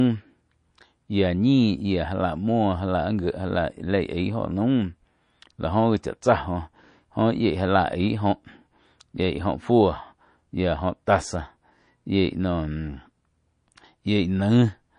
yía ñih já la muo já la áh gié já léi aig óho naum láh joh gi cha tsá joh joh yieg já lá aig óh yieh óh fuó yía joh tasa yieh noh, yieh naig